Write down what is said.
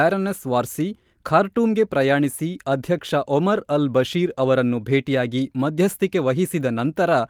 baroness Warsi ಖಾರ್ಟೂಮ್‌ಗೆ ಪ್ರಯಾಣಿಸಿ ಅಧ್ಯಕ್ಷ ಒಮರ್ ಅಲ್-ಬಶೀರ್ ಅವರನ್ನು ಭೇಟಿಯಾಗಿ ಮಧ್ಯಸ್ಥಿಕೆ ವಹಿಸಿದ ನಂತರ